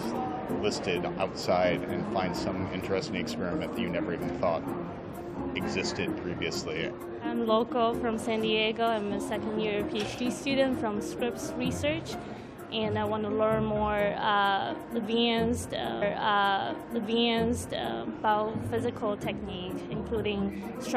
listed outside, and find some interesting experiment that you never even thought existed previously. I'm local from San Diego. I'm a second year PhD student from Scripps Research, and I want to learn more uh, advanced uh, biophysical technique, including